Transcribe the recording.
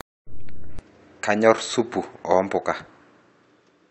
kanyorr supu oo mpuka